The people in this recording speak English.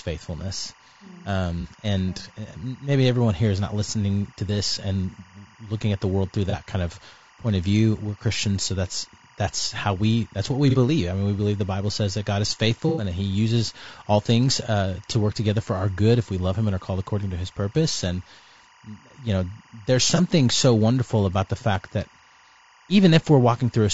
faithfulness. Mm. Um, and uh, maybe everyone here is not listening to this and looking at the world through that kind of point of view. We're Christians, so that's that's how we that's what we believe. I mean, we believe the Bible says that God is faithful and that He uses all things uh, to work together for our good if we love Him and are called according to His purpose. And you know, there's something so wonderful about the fact that even if we're walking through a